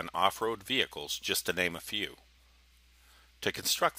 and off-road vehicles, just to name a few. To construct